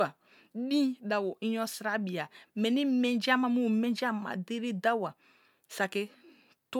ba din dabo myo sura bin meni menji ãmã me bu meryi ama da éré da wa saki tno